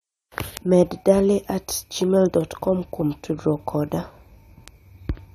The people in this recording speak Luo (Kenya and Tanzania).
med dale at gmail do kom kuom tudruok koda